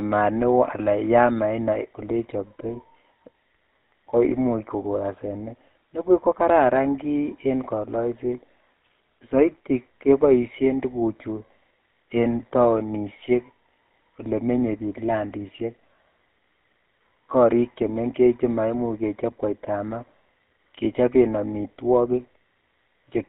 mat ne oo ala ya mainai ole ichoptoi ko imuch kokon asenet, ndabuch ko kararan kiy en kololset, saiti keboisien tukuchu en taonisiek ole menye piik landisiek, korik chemengech che maimuch kechop koitab ma, kechoben amitwogik che